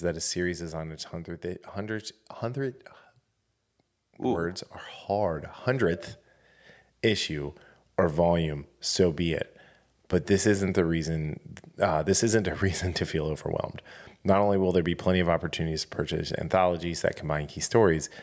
that a series is on its hundredth hundredth words are hard hundredth issue or volume, so be it. But this isn't the reason. Uh, this isn't a reason to feel overwhelmed. Not only will there be plenty of opportunities to purchase anthologies that combine key stories,